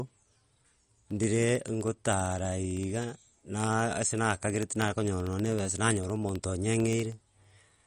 ndire ngotara igaaaa na, ase nakagerete nare konyora nonye na ebesa nanyora omonto onyeng'eire,